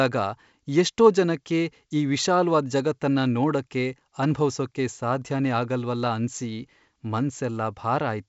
ಎಷ್ಟೋ ಜನಕ್ಕೆ ಈ ವಿಶಾಲ್ವಾದ್ ಜಗತ್ತನ್ನ ನೋಡಕ್ಕೆ, ಅನ್ಭವ್ಸೋಕೆ ಸಾಧ್ಯನೇ ಆಗಲ್ವಲ್ಲ ಅನ್ಸಿ ಮನ್ಸೆಲ್ಲ ಭಾರ ಆಯ್ತು.